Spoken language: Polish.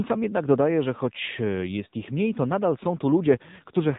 sam jednak dodaje, że choć jest ich mniej, to nadal są tu ludzie, którzy